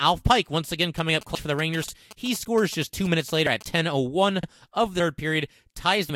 Alf Pike once again coming up clutch for the Rangers. He scores just 2 minutes later at 10:01 of the third period, ties game